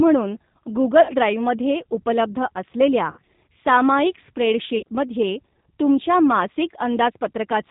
म्हणून, गुगल ड्राइव्हमध्ये उपलब्ध असलेल्या सामायिक स्प्रेडशीटमध्ये तुमच्या मासिक अंदाजपत्रकाचा